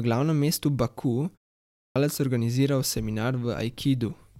glavnem mestu Baku igralec organiziral seminar v aikidu.